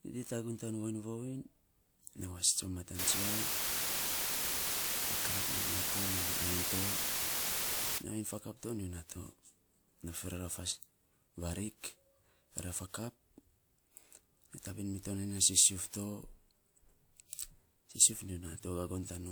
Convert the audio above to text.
Nyo te tagun tan voiny voiny, nyo was ton matan tsiau fakap, nyo naa to nyo nai ainy to, ainy fakap to, nyo na to na ferea varik, ferera fakap, nyo fabin mito, nyo nai sisiuf to. sisiuf nyo naa to gagon tan